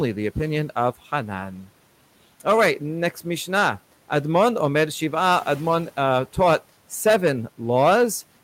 the opinion of Hanan. All right, next Mishnah. Admon Omer Shiva. Admon uh, taught seven laws.